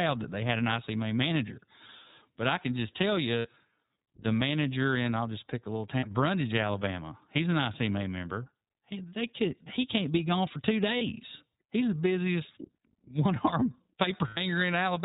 that they had an ICMA manager. But I can just tell you, the manager in I'll just pick a little town, Brundidge, Alabama. He's an ICMA member. He, they could he can't be gone for two days. He's the busiest one arm paper hanger in